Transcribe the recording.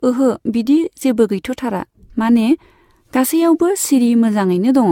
ओहो, बिदि जेबो गैथ'थारा, माने गासैआवबो सिरि मोजाङैनो दङ।